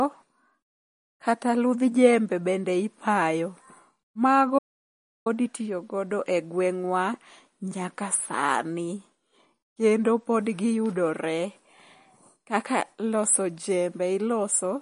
kata ludh jembe bende ipayo. Mago pod itiyogodo e gweng'wa nyaka sani kendo pod giyudore kaka loso jembe iloso